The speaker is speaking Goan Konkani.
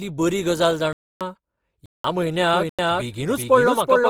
बरी गजाल जाणा! ह्या म्हयन्याक बेगीनूच पडलो म्हाका